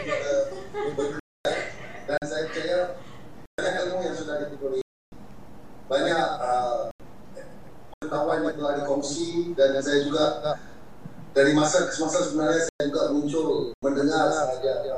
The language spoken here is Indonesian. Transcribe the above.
kita dan saya percaya banyak ilmu yang sudah diperoleh, banyak uh, yang telah dikongsi dan saya juga dari masa ke masa sebenarnya saya juga muncul mendengar saja